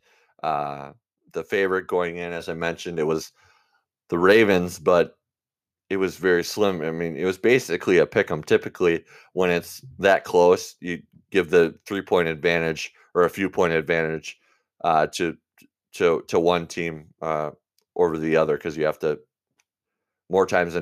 uh, the favorite going in, as I mentioned, it was the Ravens, but it was very slim. I mean, it was basically a pick 'em. Typically, when it's that close, you give the three point advantage or a few point advantage uh, to to to one team uh, over the other because you have to more times than